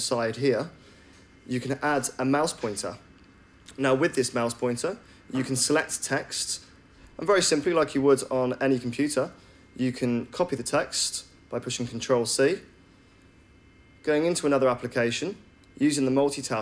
side here, you can add a mouse pointer. Now, with this mouse pointer, you can select text, and very simply, like you would on any computer, you can copy the text by pushing Control C, going into another application, using the multitask